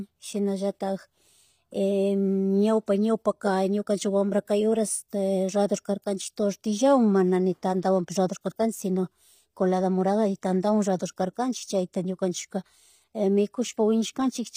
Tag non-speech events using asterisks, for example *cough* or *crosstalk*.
shinallatak, *hesitation* ñawpa, ñawpa ka. Ñuka shuk wambraka kay urasta ruador karakanchik, tortillawan mana ni tandawanpish ruador karkanchik, sino *noise* colada morada y tanda wan rador karkanchik chayta ñukanchika, *noise* mikushpa, wiñashkanchik,